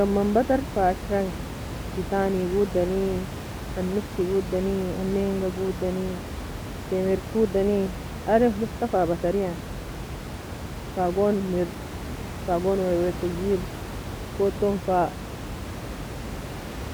jaman bater fa ashrange, betani godani, anesi godani, aneinga godani, temir kodani, adem feska fa batari yani. Fagon mire fa gon werweka gier, koud tone fa